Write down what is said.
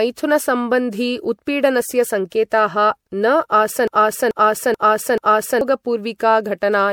मैथुनसम्बन्धि उत्पीडनस्य सङ्केताः न आसन्, हठसम्भोगपूर्विका घटना